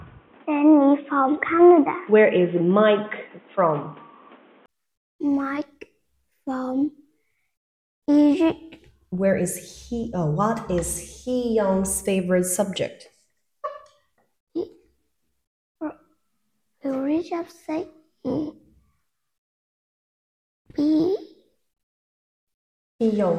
Danny from Canada. Where is Mike from? Mike from Egypt where is he? Uh, what is He Young's favorite subject? The reach of sight. He. He Young's.